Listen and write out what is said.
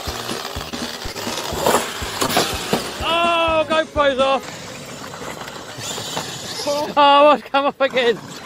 come up again.